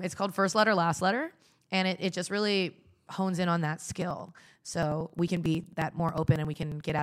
it's called first letter, last letter, and it, it just really hones in on that skill so we can be that more open and we can get out